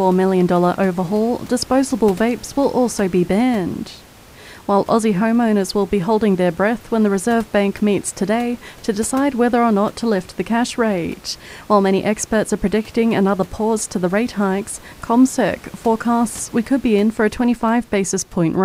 million overhaul, disposable vapes will also be banned. While Aussie homeowners will be holding their breath when the Reserve Bank meets today to decide whether or not to lift the cash rate. While many experts are predicting another pause to the rate hikes, CommSec forecasts we could be in for a 25 basis point